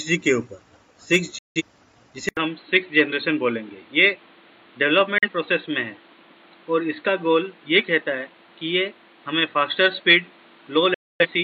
6G के ऊपर 6G जिसे हम सिक्स जनरेशन बोलेंगे ये डेवलपमेंट प्रोसेस में है और इसका गोल ये कहता है कि ये हमें फास्टर स्पीड लो लेटेंसी